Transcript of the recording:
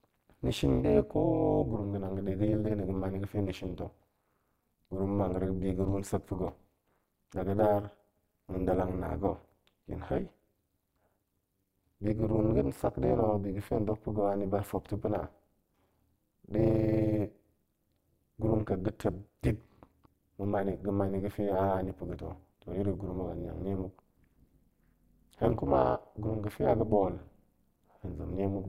ni shin ɗe ko gurum ga̱nan ga̱ ɗe ga̱yil nɗe na̱ ga̱ man ni gaafe ni shin ta̱. gurum mang bi ga̱ ruun nsek pa̱ga̱, ɗaga̱ɗaar tong ɗalang na ga̱ yin hai bi ga̱ ruun ga̱ nsak nɗe na̱ o bi ga̱fe hen dok pa̱ga̱ a nita̱ ba fop ta̱ pa̱na̱ naa ɗe gurum ƙek ga̱tep dip ga̱ man-ga̱ man ni fe ni ga̱fe ni pa̱ ga̱ to, toh iri gurum hok, hen niang nie muk. hen kuma gurum ga̱fe a ga̱ ɓool, hen zem nie muk